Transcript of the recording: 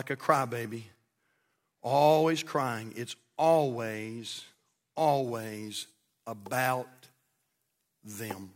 a crybaby, always crying. It's always, always about them.